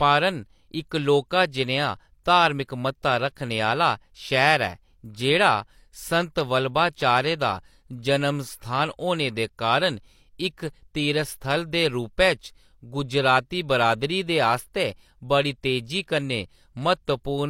चंपारण इक लौह्‌‌‌का जनेहा धार्मक म्हत्ता रक्खने आह्‌‌‌ला शैह्‌र ऐ, जेह्‌‌ड़ा संत वल्लभाचार्य दा जनमस्थान होने दे कारण इक तीर्थस्थल दे रूपै च गुजराती बिरादरी दे आस्तै बड़ी तेजी कन्नै म्हत्तवपूर्ण